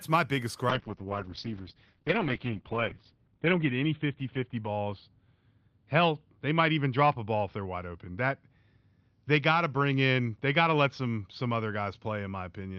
my biggest gripe with the wide receivers. They don't make any plays. They don't get any 50-50 balls. Hell, they might even drop a ball if they're wide open. That they got to bring in. They got to let some some other guys play. In my opinion,